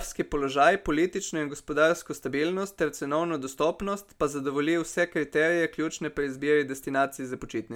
položaj, politično in gospodarsko stabilnost ter cenovno dostopnost pa zadovolji vse kriterije, ključne pri izbiri destinacije za počitnice.